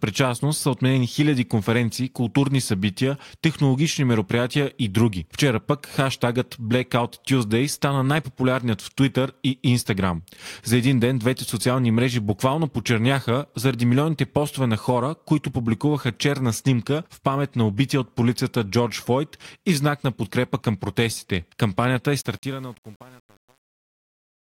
съпричастност са отменени хиляди конференции, културни събития, технологични мероприятия и други. Вчера пък хаштагът Blackout Tuesday стана най-популярният в Twitter и Instagram. За един ден двете социални мрежи буквално почерняха заради милионите постове на хора, които публикуваха черна снимка в памет на убития от полицията Джордж Фойд и знак на подкрепа към протестите. Кампанията е стартирана от компанията Атлантика с цел